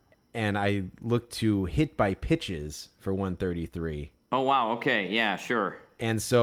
and I looked to hit by pitches for 133. Oh wow! Okay, yeah, sure. And so